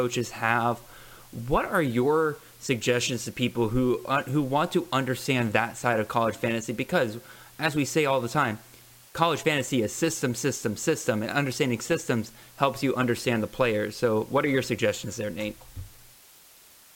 coaches have. What are your suggestions to people who uh, who want to understand that side of college fantasy? Because as we say all the time, college fantasy is system, system, system, and understanding systems helps you understand the players. So, what are your suggestions there, Nate?